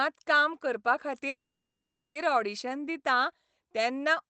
काम करपाखातीर ऑडिशन दितां तेन्ना